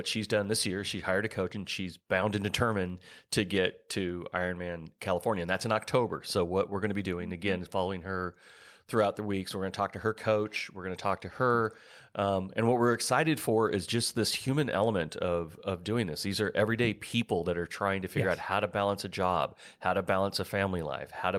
she's done this year, she hired a coach and she's bound and determined to get to Ironman California. And that's in October. So what we're going to be doing mm-hmm. again is following her throughout the weeks. So we're going to talk to her coach. We're going to talk to her. Um, and what we're excited for is just this human element of, of doing this. These are everyday mm-hmm. people that are trying to figure yes. out how to balance a job, how to balance a family life, how to